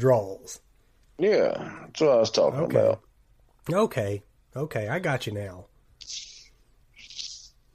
withdrawals. Yeah, that's what I was talking okay. about. Okay, okay, I got you now.